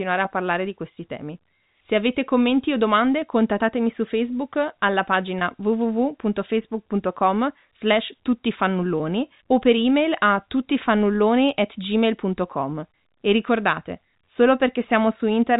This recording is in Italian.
a parlare di questi temi. Se avete commenti o domande, contattatemi su Facebook alla pagina www.facebook.com slash tuttifannulloni o per email a tuttifannulloni at gmail.com. E ricordate, solo perché siamo su internet